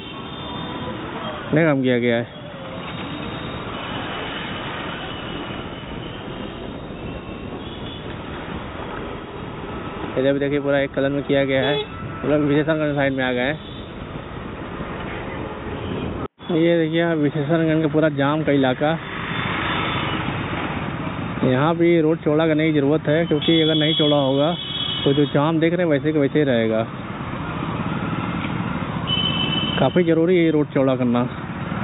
बढ़िया काम किया गया है इधर भी देखिए पूरा एक कलर में किया गया है मतलब विजय साइड में आ गए हैं ये देखिए विशेषणगंज का पूरा जाम का इलाका यहाँ भी रोड चौड़ा करने की ज़रूरत है क्योंकि अगर नहीं चौड़ा होगा तो जो जाम देख रहे हैं वैसे के वैसे ही रहेगा काफ़ी ज़रूरी है ये रोड चौड़ा करना